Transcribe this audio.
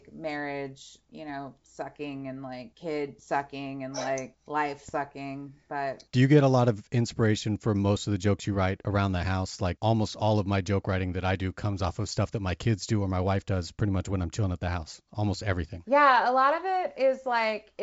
marriage, you know, sucking and like kid sucking and like life sucking. But do you get a lot of inspiration for most of the jokes you write around the house? Like almost all of my joke writing that I do comes off of stuff that my kids do or my wife does pretty much when I'm chilling at the house. Almost everything. Yeah. A lot of it is like